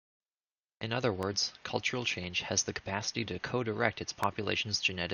In other words, cultural change has the capacity to codirect its population's genetic